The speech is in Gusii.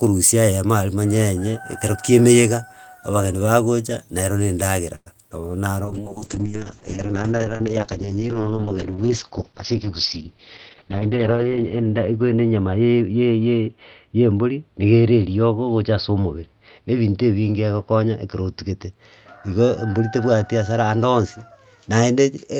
mokorunsi eyemo aria monyenyene. ekero kio emeyenga. abageni bagocha nero ne endagera. Nabo. aro mogotumia egere naende nero yakanyeriru nonya omogeni bwe esiko. Ase ekegusii. Naende ero enyama yembori igere iriogo gocha ase omobere. Ebinto ebinge egokonya gotugete. Igo mbori tebwati hasara ande onsi naende